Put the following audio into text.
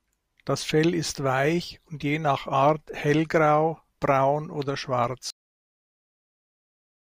Das Fell ist weich und je nach Art hellgrau, braun oder schwarz.